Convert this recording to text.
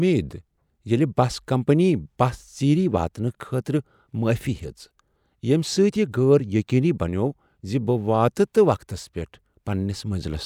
ییٚلہ bus company bus ژیرۍ واتنہٕ خٲطرٕ معافی ہیٔژ، ییٚمہ سۭتۍ یہ غیر یقینی بنیوٚو ز بہٕ واتا تہ وقتس پیٹھ پنٛنس منزلس